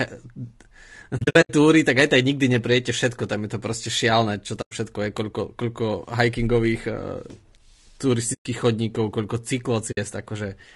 dve túry, tak aj tak nikdy neprejete všetko, tam je to proste šialné, čo tam všetko je, koľko, koľko hikingových uh, turistických chodníkov, koľko cyklociest, akože